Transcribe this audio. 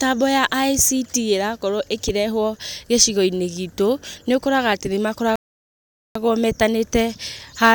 mĩtambo ya ICT ĩrakorwo ĩkĩrehwo gĩcigo-inĩ giitũ, nĩ ũkoraga atĩ nĩ makoragwo metanĩte